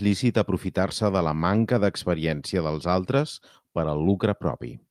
lícit aprofitar-se de la manca d'experiència dels altres per al lucre propi.